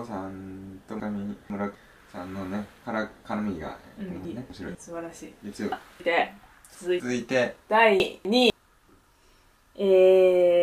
さんと村上さんのねから絡みが面白いね、うん、いい素晴らしい続いて続いて第2位えー